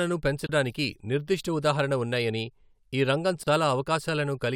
పెంచడానికి నిర్దిష్ట ఉదాహరణ ఉన్నాయని, ఈ రంగం చాలా అవకాశాలను